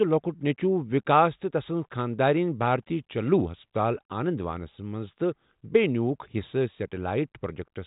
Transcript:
لۅکُٹ نیٚچو وِکاس تہٕ تسٕنٛز خاندارِنۍ بھارتی چلوو ہسپتال آنندوانس منٛز تہٕ بییٚہِ نیوکھ حِصہٕ سیٚٹالایٹ پروجیکٹس